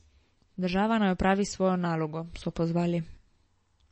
Država naj opravi svojo nalogo, so pozvali.